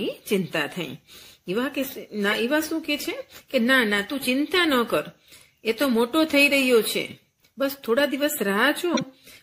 એની ચિંતા થઈ ઈવા કે ના ઈવા શું કે છે કે ના ના તું ચિંતા ન કર એ તો મોટો થઈ રહ્યો છે બસ થોડા દિવસ રાહ જો